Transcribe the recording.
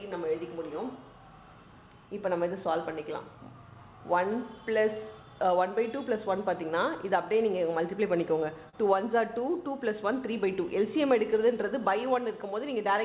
நம்ம எழுதிக்க முடியும் இப்போ நம்ம இது சால்வ் பண்ணிக்கலாம் one plus one by two plus one பார்த்தீங்கன்னா இது அப்படியே நீங்கள் மல்டிப்ளை பண்ணிக்கோங்க two ones are two two plus one three by two LCM எடுக்கிறதுன்றது பை ஒன் இருக்கும்போது நீங்கள்